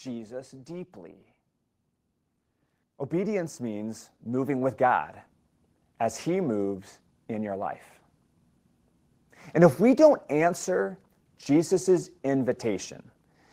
Jesus deeply. Obedience means moving with God as He moves in your life. And if we don't answer Jesus' invitation,